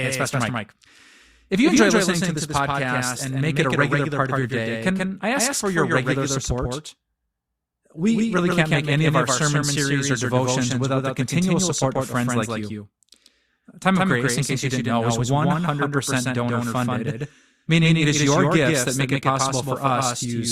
Hey, it's Pastor Mike. If you enjoy listening to this podcast and make it a regular part of your day, can I ask for your regular support? We really can't make any of our sermon series or devotions without the continual support of friends like you. Time of Grace, in case you didn't know, is 100% donor funded, meaning it is your gifts that make it possible for us to